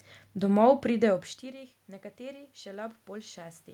Domov pridejo ob štirih, nekateri šele ob pol šestih.